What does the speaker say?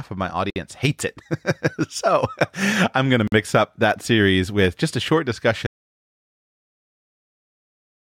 of my audience hates it. so I'm going to mix up that series with just a short discussion